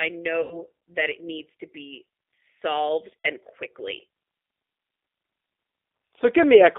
I know that it needs to be solved and quickly. So give me